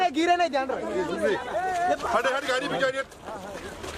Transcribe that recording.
नहीं गिरे नहीं जान रहे हट हट गाड़ी पीछे हट